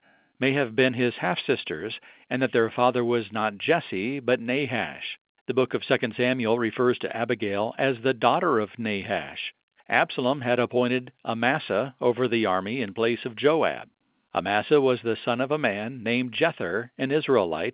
may have been his half sisters, and that their father was not Jesse, but Nahash. The book of 2 Samuel refers to Abigail as the daughter of Nahash. Absalom had appointed Amasa over the army in place of Joab. Amasa was the son of a man named Jether, an Israelite